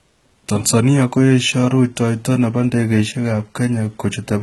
Tanzania koesyo rutoito nepo ndegeisyek ap kenya kochutei